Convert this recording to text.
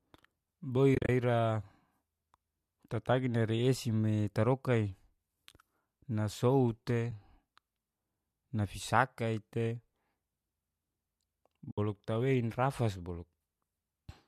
boira ira tatagi narayesime taroka'i naso tei. nafisakai tei, boluk tawein frafas boluk.